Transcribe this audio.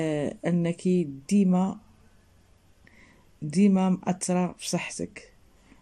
آه انك ديما ديما مأثرة في صحتك